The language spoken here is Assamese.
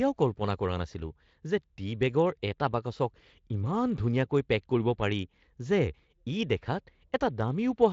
কল্পনা কৰা নাছিলো যে টী বেগৰ এটা বাকচক ইমান ধুনীয়াকৈ পেক কৰিব পাৰি যে ই দেখাত এটা দামী